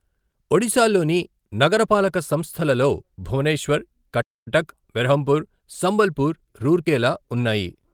ఒడిశాలోని నగరపాలక సంస్థలలో భువనేశ్వర్, కటక్, బెర్హంపూర్, సంబల్పూర్, రూర్కేలా ఉన్నాయి.